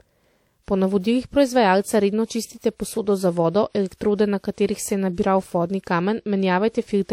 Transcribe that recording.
Po navodilih proizvajalca redno čistite posodo za vodo, elektrode, na katerih se je nabral vodni kamen, menjavajte filtre